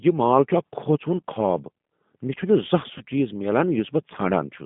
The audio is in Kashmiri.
یہ مال چھ اکھ كھوژوُن خواب۔ مےٚ چُھنہٕ زانٛہہ سُہ چیز میلان یُس بہٕ ژھانڑان چُھس۔